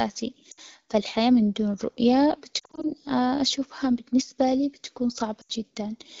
أساسي، فالحياة من دون رؤيا تكون أشوفها النسبة لي بتكون صعبة جدًا،